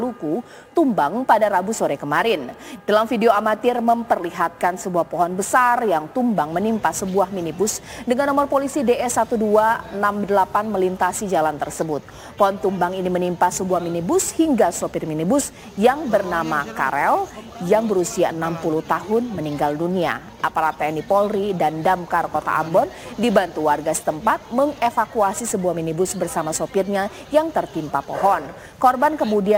Maluku, tumbang pada Rabu sore kemarin. Dalam video amatir memperlihatkan sebuah pohon besar yang tumbang menimpa sebuah minibus dengan nomor polisi DS 1268 melintasi jalan tersebut. Pohon tumbang ini menimpa sebuah minibus hingga sopir minibus yang bernama Karel yang berusia 60 tahun meninggal dunia. Aparat TNI Polri dan Damkar Kota Ambon dibantu warga setempat mengevakuasi sebuah minibus bersama sopirnya yang tertimpa pohon. Korban kemudian